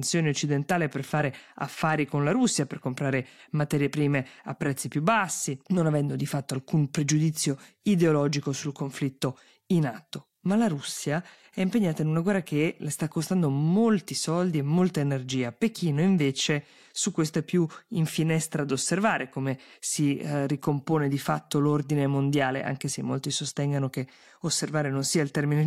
sanzioni occidentali per fare affari con la Russia, per comprare materie prime a prezzi più bassi, non avendo di fatto alcun pregiudizio ideologico sul conflitto in atto. Ma la Russia è impegnata in una guerra che le sta costando molti soldi e molta energia. Pechino invece su questo è più in finestra ad osservare come si eh, ricompone di fatto l'ordine mondiale, anche se molti sostengono che osservare non sia il termine